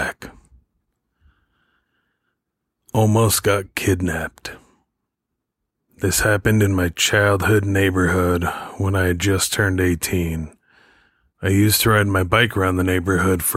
back. Almost got kidnapped. This happened in my childhood neighborhood when I had just turned 18. I used to ride my bike around the neighborhood for